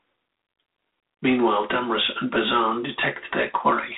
Meanwhile, Damrus and Burzaan detect their quarry,